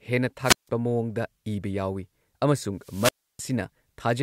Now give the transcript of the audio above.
ꯍꯦꯟꯅ ꯊꯥꯒꯠꯄ ꯃꯑꯣꯡꯗ ꯏꯕ ꯌꯥꯎꯏ, ꯑꯃꯁꯨꯡ ꯑꯁꯤꯅ